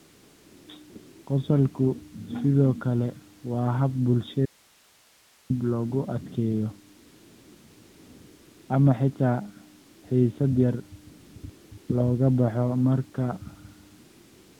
qosolku sidha okale wa hab bulshada hirikoda adkey, ama hita hisad yar logaboho marka